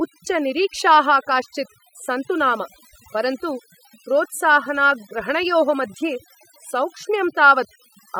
उच्चनिरीक्षाः काश्चित् सन्तु नाम, परन्तु प्रोत्साहनाग्रहणयोः मध्ये सौक्ष्म्यं तावत्